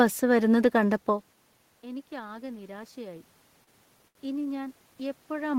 Bus വരുന്നത് കണ്ടപ്പോ എനിക്ക് ആകെ നിരാശയായി . ഇനി ഞാൻ എപ്പോഴ